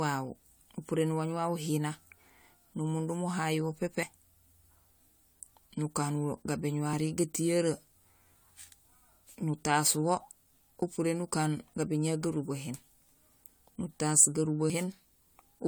wawu, nupuréén waañ wawu uhina, numundum uhaay wo pépé, nukaan wo gabéñuwari gatiyoree, nutaas wo upuréén ukaan gabéñuwar garubahéén, nutaas garubahéén